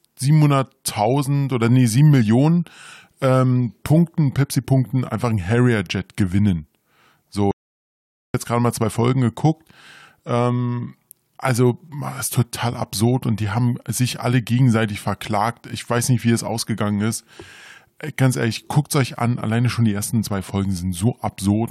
700.000 oder nee, 7 Millionen ähm, Punkten, Pepsi-Punkten einfach einen Harrier-Jet gewinnen. So, jetzt gerade mal zwei Folgen geguckt. Ähm, also, das ist total absurd und die haben sich alle gegenseitig verklagt. Ich weiß nicht, wie es ausgegangen ist ganz ehrlich, guckt euch an. Alleine schon die ersten zwei Folgen sind so absurd